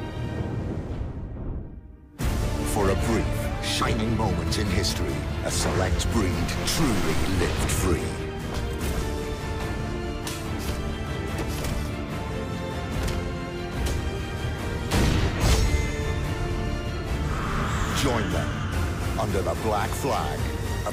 shining moments in history, a select breed truly lived free. Join them under the black flag of